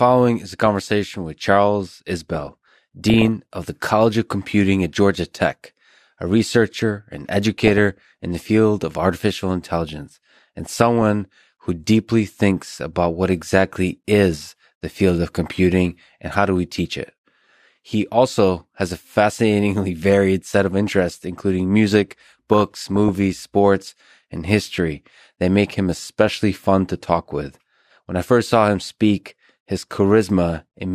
following is a conversation with Charles Isbell, Dean of the College of Computing at Georgia Tech, a researcher and educator in the field of artificial intelligence, and someone who deeply thinks about what exactly is the field of computing and how do we teach it. He also has a fascinatingly varied set of interests, including music, books, movies, sports, and history that make him especially fun to talk with. When I first saw him speak, his charisma